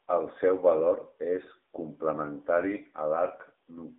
El seu valor és complementari a l'arc